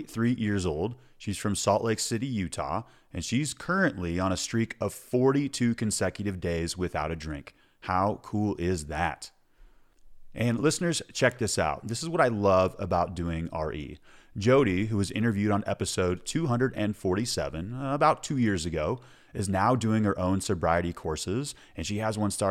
years old. She's from Salt Lake City, Utah, and she's currently on a streak of 42 consecutive days without a drink. How cool is that? And listeners, check this out. This is what I love about doing RE. Jody, who was interviewed on episode 247 uh, about two years ago, is now doing her own sobriety courses, and she has one starting